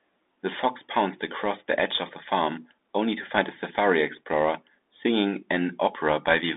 The fox pounced across the edge of the farm, only to find a safari explorer singing an opera by